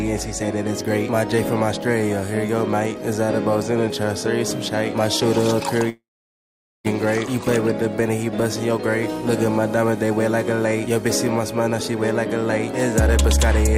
D and she say that it's great. My J from Australia, uh, here you go, mate. Is out of balls in the trust, or some shake. My shooter, Korea, bagging great. You play with the band and he busting your great. Look at my diamond, they wear like a lake. Yo, bitch, see my smile, now she wear like a lake. Is out of biscotti, it